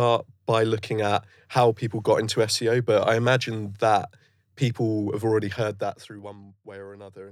by looking at how people got into SEO, but I imagine that people have already heard that through one way or another